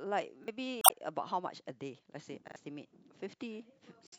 like maybe like about how much a day esti~ estimate fifty sixty